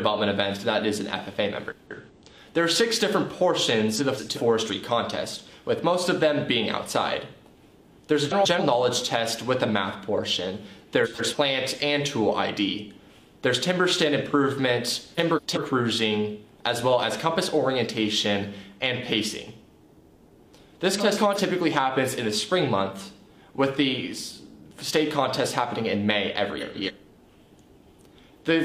development event that is an FFA member. There are six different portions to the forestry contest, with most of them being outside. There's a general knowledge test with a math portion. There's plant and tool ID. There's timber stand improvement, timber cruising, as well as compass orientation and pacing. This contest typically happens in the spring month, with the state contest happening in May every year. The